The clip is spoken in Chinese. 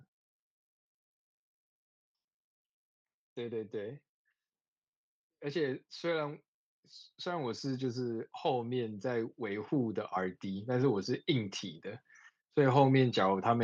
对对对。而且虽然虽然我是就是后面在维护的 RD，但是我是硬体的，所以后面假如他们有